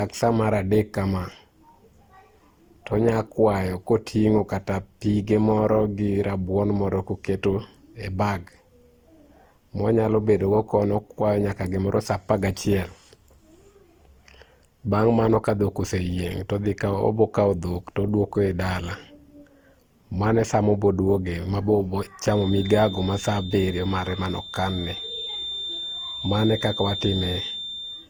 saa mar adek kama tonya kwayo kotingo kata pige moro gi rabuon moro koketo e bag monya bedo godo kono onya bedo nyaka saa apar gachiel. Bang mano ka dhok oseyieng todhi kao, obo kao dhok toduoke dala. Mano e saa mobo duoge mabe obo chame migago mare mane okan ne. Mano e kaka watime